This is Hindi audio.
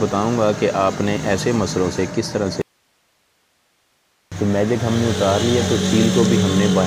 बताऊँगा कि आपने ऐसे मसलों से किस तरह से तो मैजिक हमने उतार लिया तो चील को भी हमने